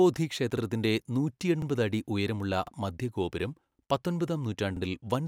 ക്ഷേത്രത്തിന്റെ നൂറ്റിഎൺപത് അടി ഉയരമുള്ള മധ്യ ഗോപുരം പത്തൊൻപതാം നൂറ്റാണ്ടിൽ